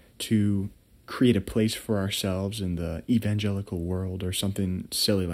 to create a place for ourselves in the evangelical world or something silly